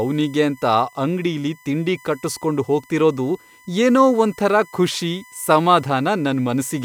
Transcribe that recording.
ಅವ್ನಿಗೇಂತ ಅಂಗ್ಡಿಲಿ ತಿಂಡಿ ಕಟ್ಟುಸ್ಕೊಂಡ್ ಹೋಗ್ತಿರೋದು ಏನೋ ಒಂಥರ ಖುಷಿ, ಸಮಾಧಾನ ನನ್ ಮನ್ಸಿಗೆ.